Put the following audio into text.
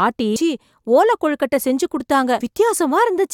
பாட்டி வைச்சி, ஓலை கொழுக்கட்டை செஞ்சு கொடுத்தாங்க. வித்தியாசமா இருந்துச்சு